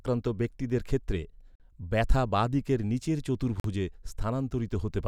আক্রান্ত ব্যক্তিদের ক্ষেত্রে ব্যথা বাঁ দিকের নীচের চতুর্ভুজে স্থানান্তরিত হতে